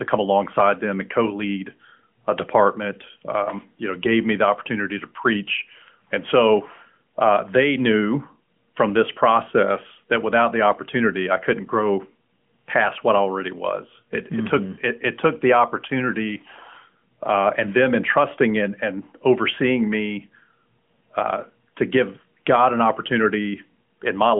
come alongside them and co-lead a department. Um, you know, gave me the opportunity to preach. And so uh, they knew from this process that without the opportunity, I couldn't grow past what already was. It, mm-hmm. it took mm-hmm. it, it, took the opportunity uh, and them entrusting and, and overseeing me uh, to give God an opportunity in my